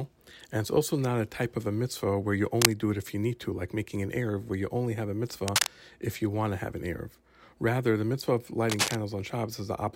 and it's also not a type of a mitzvah where you only do it if you need to, like making an eruv, where you only have a mitzvah if you want to have an eruv. Rather, the mitzvah of lighting candles on Shabbos is an